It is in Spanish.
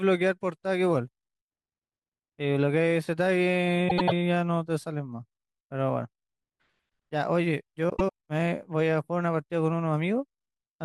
bloquear por tag igual. Y bloquear ese tag y ya no te salen más. Pero bueno, ya, oye, yo me voy a jugar una partida con unos amigos,